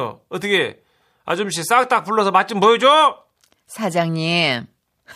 어떻게 아줌씨 싹딱 불러서 맛 좀 보여줘 사장님